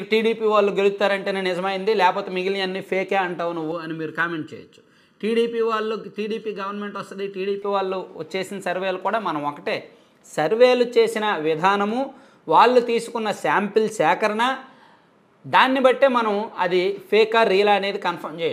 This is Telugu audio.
టీడీపీ వాళ్ళు గెలుస్తారంటేనే నిజమైంది లేకపోతే మిగిలిన అన్ని ఫేకే అంటావు నువ్వు అని మీరు కామెంట్ చేయొచ్చు టీడీపీ వాళ్ళు టీడీపీ గవర్నమెంట్ వస్తుంది టీడీపీ వాళ్ళు చేసిన సర్వేలు కూడా మనం ఒకటే సర్వేలు చేసిన విధానము వాళ్ళు తీసుకున్న శాంపిల్ సేకరణ దాన్ని బట్టే మనం అది ఫేకా రీలా అనేది కన్ఫర్మ్